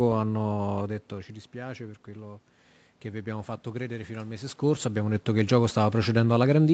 hanno detto ci dispiace per quello che vi abbiamo fatto credere fino al mese scorso, abbiamo detto che il gioco stava procedendo alla